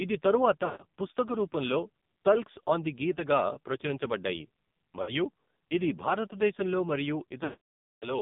ఇది తరువాత పుస్తక రూపంలో, తల్క్స్ ఆన్ ది గీతగా ప్రచురించబడ్డాయి మరియు ఇది భారతదేశంలో మరియు ఇతర